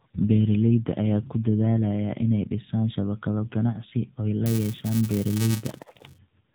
Beeralayda ayaa ku dadaalaya inay dhisaan shabakado ganacsi oo ay la yeeshaan beeralayda.